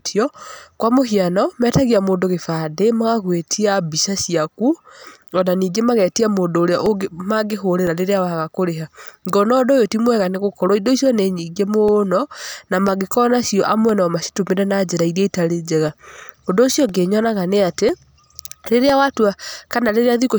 gwĩtio. Kwa mũhiano metagia mũndũ gĩbandĩ, magagwĩtia mbica ciaku, ona ningĩ magagwĩtia mũndũ ũrĩa mangĩhũrĩra rĩrĩa waga kũrĩha. Ngona ũndũ ũyũ ti mwega nĩ gũkorwo indo icio nĩ nyingĩ mũno, na mangĩkorwo nacio amwe no macitũmĩre na njĩra iria itarĩ njega. Ũndũ ũcio ũngĩ nyonaga nĩ atĩ rĩrĩa watua kana thikũ